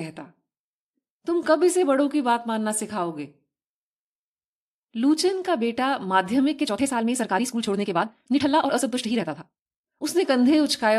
कहता तुम कब इसे बड़ों की बात मानना सिखाओगे लूचन का बेटा माध्यमिक के चौथे साल में सरकारी स्कूल छोड़ने के बाद निठल्ला और असंतुष्ट ही रहता था उसने कंधे उचकाए